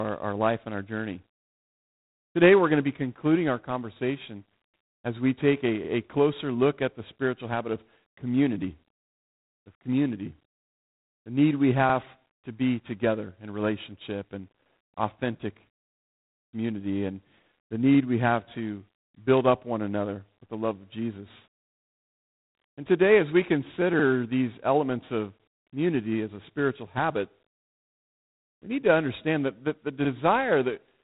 our, our life and our journey. Today, we're going to be concluding our conversation as we take a, a closer look at the spiritual habit of community, of community, the need we have to be together in relationship and authentic community and the need we have to build up one another with the love of Jesus. And today, as we consider these elements of community as a spiritual habit, we need to understand that the, the desire that